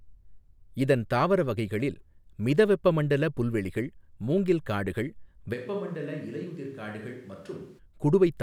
இதன் தாவர வகைகளில் மிதவெப்ப மண்டல புல்வெளிகள், மூங்கில் காடுகள், வெப்பமண்டல இலையுதிர் காடுகள் மற்றும் குடுவை